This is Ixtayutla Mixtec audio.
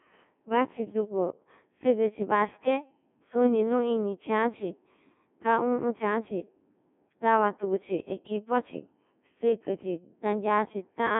vachi tuku sɨkɨ‑chi baske suu‑ñi nu iñi cha'an‑chi ka u'un cha'an‑chi tava tuku‑chi ekipo‑chi sɨkɨ‑chi ta ndyaa‑chi ta'an